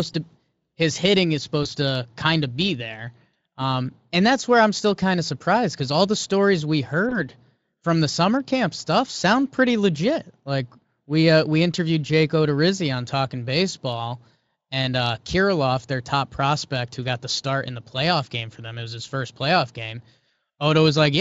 to. His hitting is supposed to kind of be there, um, and that's where I'm still kind of surprised because all the stories we heard from the summer camp stuff sound pretty legit. Like we uh, we interviewed Jake Odorizzi on Talking Baseball, and uh, Kirilloff, their top prospect, who got the start in the playoff game for them. It was his first playoff game. Odo was like,